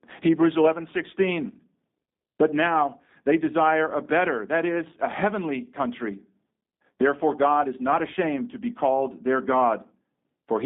Hebrews 11 16. But now they desire a better, that is, a heavenly country. Therefore, God is not ashamed to be called their God, for